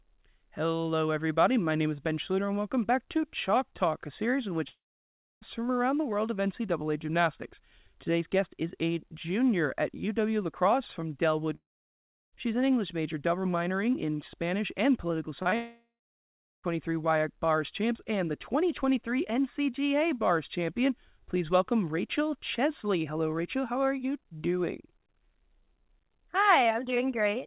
Hello, everybody. My name is Ben Schluter, and welcome back to Chalk Talk, a series in which guests from around the world of NCAA gymnastics. Today's guest is a junior at UW La Crosse from Dellwood, She's an English major, double minoring in Spanish and political science, 2023 WIAC Bars champs, and the 2023 NCGA Bars champion. Please welcome Rachel Chesley. Hello, Rachel. How are you doing? Hi, I'm doing great.